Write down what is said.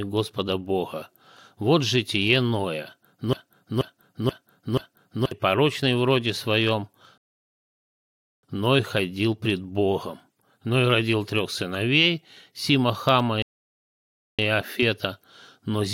Господа Бога. Вот житие Ноя. Ной непорочный в роде своем. Ной ходил пред Богом. Ной родил трех сыновей, Сима, Хама и Афета. Но